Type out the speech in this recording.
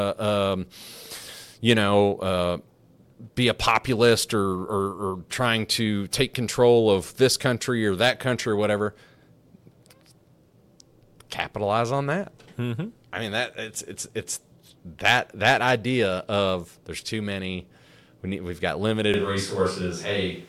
uh, um, you know, uh, be a populist or, or or trying to take control of this country or that country or whatever capitalize on that. Mm-hmm. I mean that it's it's it's that that idea of there's too many. We need, we've got limited resources. Hey,